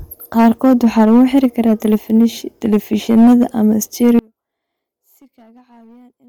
qaarkood waxa lagu xidhi karaa telefishinada ama stereos